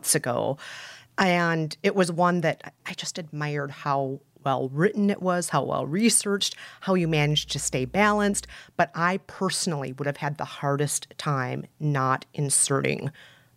ago. And it was one that I just admired how well written it was, how well researched, how you managed to stay balanced. But I personally would have had the hardest time not inserting